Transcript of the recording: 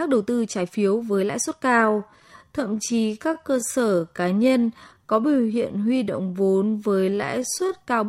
thác đầu tư trái phiếu với lãi suất cao, thậm chí các cơ sở cá nhân có biểu hiện huy động vốn với lãi suất cao